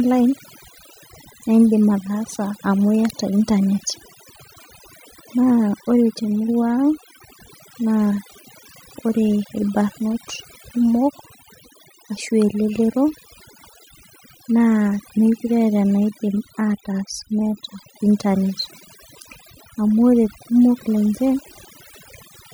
online naa idim ataasa amu iyata internet. Naa ore te murua ang naa ore irbanot kumok ashu elelero naa mekure etaa anaidim ataas meeta internet amu ore ilkumok lenche